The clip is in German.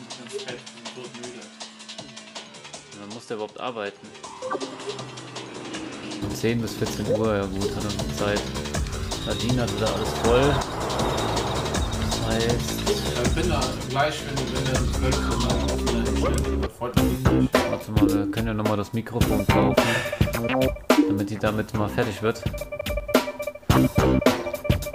Man muss der überhaupt arbeiten. 10 bis 14 Uhr, ja gut, hat er noch Zeit. Nadine hat wieder alles voll. Das heißt... Ich bin da gleich, wenn du, wenn du 12 Uhr Warte mal, wir können ja nochmal das Mikrofon kaufen, damit die damit mal fertig wird.